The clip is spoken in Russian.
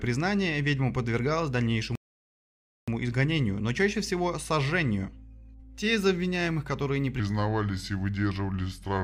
признание, ведьму подвергалось дальнейшему изгонению, но чаще всего сожжению. Те из обвиняемых, которые не признавались и выдерживали страшные